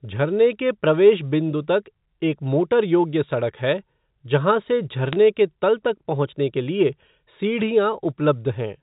झरने के प्रवेश बिंदु तक एक मोटर योग्य सड़क है, जहाँ से झरने के तल तक पहुँचने के लिए सीढ़ियाँ उपलब्ध हैं।